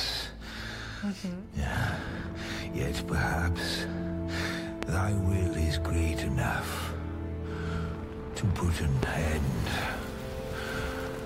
Mhm. Yet perhaps thy will is great enough to put an end